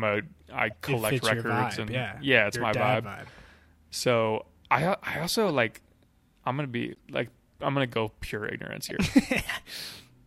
a I collect records and yeah, yeah it's your my vibe. vibe. So I I also like I'm gonna be like I'm gonna go pure ignorance here.